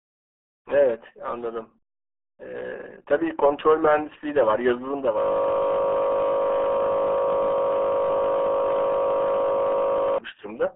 evet anladım. E, tabii kontrol mühendisliği de var, yazılım da var birleştirilmiş durumda.